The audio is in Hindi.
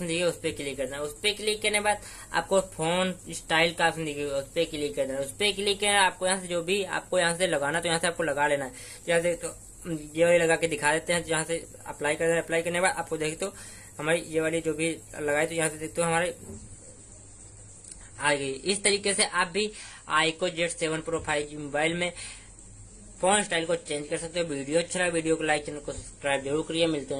दिखेगा उस पर क्लिक करना उस पर क्लिक करने बाद आपको फोन स्टाइल का ऑप्शन दिखेगा उस पर क्लिक करना उस पर क्लिक करना आपको यहाँ से जो भी आपको यहाँ से लगाना तो यहाँ से आपको लगा लेना है तो यहाँ से तो ये वाली लगा के दिखा देते हैं जहाँ तो से अप्लाई कर अप्लाई करने बाद आपको देख दो हमारी ये वाली जो भी लगाई तो यहाँ से देखते हो हमारे आ गई इस तरीके से आप भी iQOO Z seven pro five mobile में फोन स्टाइल को चेंज कर सकते हो वीडियो अच्छा लगा वीडियो को लाइक चैनल को सब्सक्राइब जरूर करिए मिलते